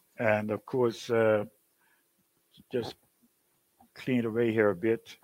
and of course, uh, just clean it away here a bit,